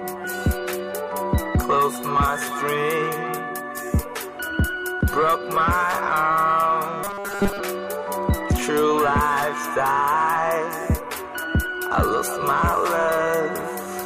Close my stream Broke my arm I lost my